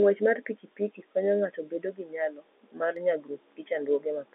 Ng'wech mar pikipiki konyo ng'ato bedo gi nyalo mar nyagruok gi chandruoge